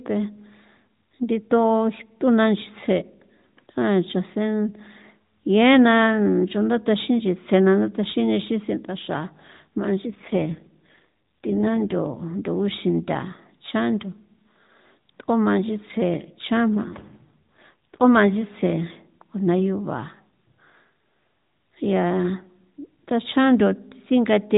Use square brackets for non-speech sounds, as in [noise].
nditho t'una nchitsje ndachasen yenan ncho ndataxi nchetsje na ndataxi nexen sen taxra jmanchitsje thina ntho ntho uxintha chjan ntho t'omanchitsje chjan jma [noise] t'omanchitsje ko jnayua ya tachjan ntho singathema